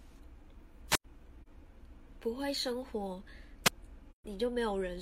不會生活，你就沒有人